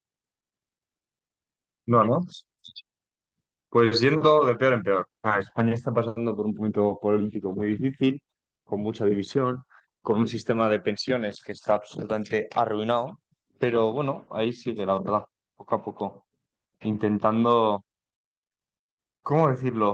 No, ¿no? Pues yendo de peor en peor. Ah, España está pasando por un momento político muy difícil, con mucha división, con un sistema de pensiones que está absolutamente arruinado, pero bueno, ahí sigue la verdad, poco a poco, intentando, ¿cómo decirlo?